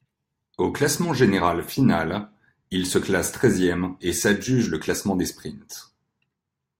Au classement général final, il se classe treizième, et s'adjuge le classement des sprints.